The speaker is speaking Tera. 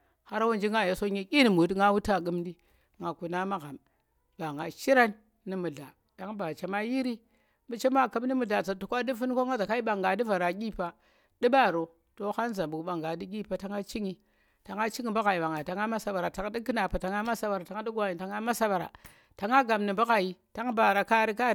har wonji nga yi sonyi ɗyin mut nga wuta ƙumndi, nga kuna magham ba nga shirang nu̱ mu̱dla yang ba chema yiiri mu̱ chema ku̱m nu̱ mu̱dla za toka ndu̱ fun ɗo? nga za ka nɗu̱ vara ɗyipa nɗu ɓaro to khan zambuk mban nga ndu dyipa ta nga cingi ta nga ching mɗu̱ ghai ɓa nga ta nga masa ɓara tang ndɗ knapa ta nga masa ɓara, tanga ɗu̱ ghayi tanga masabara ta nga gap nu mbu ghayi tan bara kaari kaari,